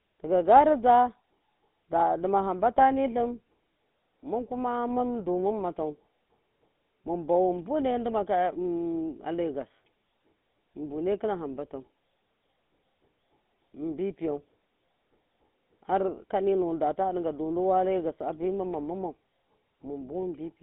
daga ga rijha da duma hanibata ni lim mun kuma mundu mumma tau mum bawun mun bune duma khutuwun a lagas munbune khuna hanu batau mumbipiyau har kaninuwan data duduwa lagas a bi muma mumau munbuwun mun bi piya